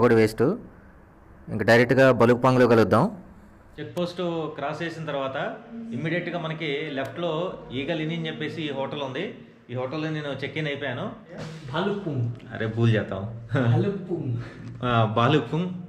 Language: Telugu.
కూడా వేస్ట్ ఇంకా డైరెక్ట్గా బలుగు పంగులో కలుద్దాం చెక్ పోస్ట్ క్రాస్ చేసిన తర్వాత ఇమ్మీడియట్గా మనకి లెఫ్ట్లో ఇని అని చెప్పేసి ఈ హోటల్ ఉంది ఈ హోటల్లో నేను చెక్ ఇన్ అయిపోయాను బాలుక్పుంగ్ అరే భూల్ చేస్తాం బాలుక్పుంగ్ బాలుక్పుంగ్